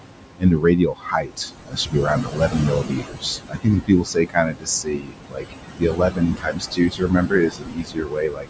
And the radial height uh, should be around 11 millimeters. I think people say kind of to see like the 11 times two to remember it is an easier way, like